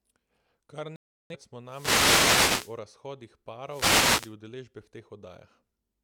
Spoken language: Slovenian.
Kar smo namreč poročali o razhodih parov zaradi udeležbe v teh oddajah.